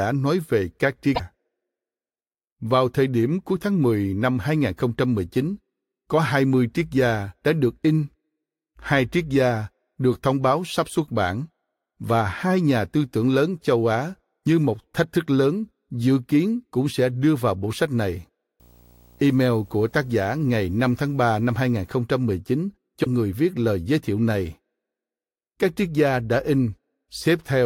nói về các triết Vào thời điểm cuối tháng 10 năm 2019, có 20 triết gia đã được in, hai triết gia được thông báo sắp xuất bản và hai nhà tư tưởng lớn châu Á như một thách thức lớn dự kiến cũng sẽ đưa vào bộ sách này. Email của tác giả ngày 5 tháng 3 năm 2019 cho người viết lời giới thiệu này. Các triết gia đã in xếp theo